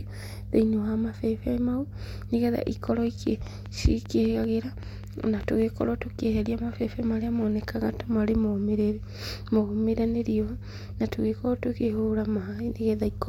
thĩinĩ wa mabebe mau, nĩgetha ikorwo cikĩagĩra, ona tũgĩkorwo tũkĩeheria mabebe marĩa monekaga ta marĩ momĩrĩru, momĩre nĩ riũa, na tũgĩkorwo tũkĩhũra maĩ nĩgetha ikorwo